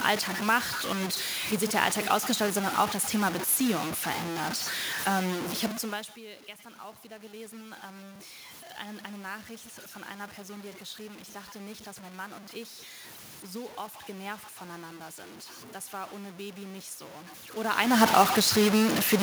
Alltag macht und wie sich der Alltag ausgestaltet, sondern auch das Thema Beziehung verändert. Ähm, ich habe zum Beispiel gestern auch wieder gelesen, ähm, eine, eine Nachricht von einer Person, die hat geschrieben, ich dachte nicht, dass mein Mann und ich so oft genervt voneinander sind. Das war ohne Baby nicht so. Oder einer hat auch geschrieben, für